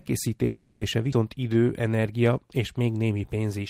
Elkészítése viszont idő, energia és még némi pénz is,